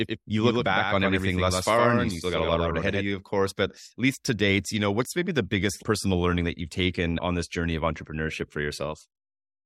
if you look back on everything thus far, and you still got a lot of road ahead of you, of course, but at least to date, you know, what's maybe the biggest personal learning that you've taken on this journey of entrepreneurship for yourself?